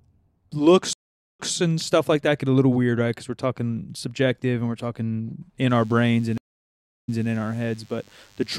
looks and stuff like that get a little weird, right? Because we're talking subjective and we're talking in our brains and in our heads. But the